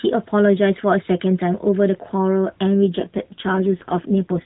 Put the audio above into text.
he apologised for A second time over the quarrel and rejected charges of nepotism